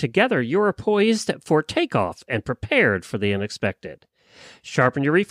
together you are poised for takeoff and prepared for the unexpected. Sharpen your